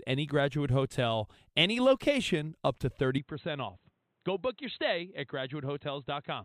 any graduate hotel, any location, up to 30% off. Go book your stay at graduatehotels.com.